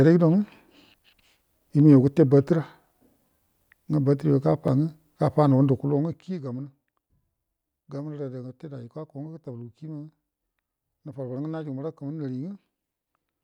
raigədoga emega gəte badəra gafanu ngundu kulugə kiya gamənə gəmənda adaga watedaji najugu mərakama narigə